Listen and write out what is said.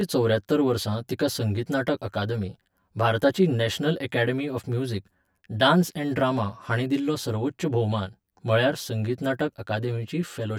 चौऱ्यात्तर वर्सा तिका संगीत नाटक अकादमी, भारताची national academy of music, dance and drama हांणी दिल्लो सर्वोच्च भोवमान, म्हळ्यार संगीत नाटक अकादेमीची फेलोशिप